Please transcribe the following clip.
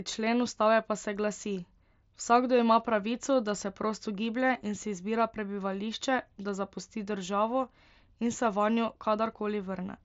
člen ustave pa se glasi: 'Vsakdo ima pravico, da se prosto giblje in si izbira prebivališče, da zapusti državo in se vanjo kadarkoli vrne.